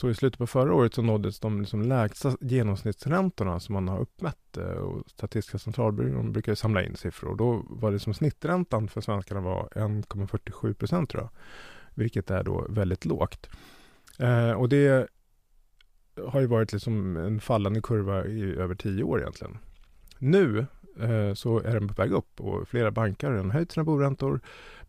Så i slutet på förra året så nåddes de liksom lägsta genomsnittsräntorna som man har uppmätt. Eh, och Statistiska centralbyrån brukar ju samla in siffror. Och då var det som snitträntan för svenskarna var 1,47 procent tror jag. Vilket är då väldigt lågt. Eh, och det har ju varit liksom en fallande kurva i över tio år egentligen. Nu eh, så är den på väg upp och flera banker har redan höjt sina boräntor. Men